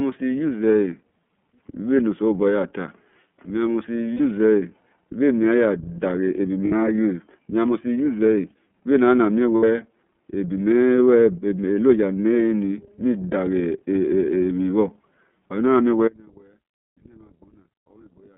musi usele bheno selobua yato memusti usele bheno selobua yata memusi use bhe na na mie wel enoya nime leni emhi bhor onamie wel